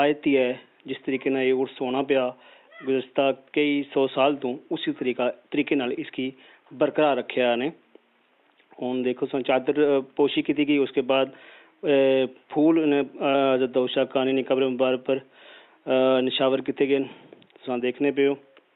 रवायती है जिस तरीके ने एह् उर्स होना पाया गुजश्ता कई सौ साल तो उसी तरीका तरीके इसकी बरकरार रखे ने ऊन देखो सो चादर पोशी की थी गई उसके बाद फूल हजरत शाह कानी ने कब्र मुबार पर निशावर किए गए देखने पे हो